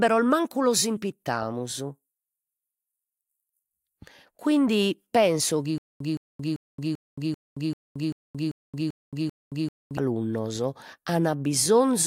mancu los impittamus, quindi penso chi alunnos an bisonzu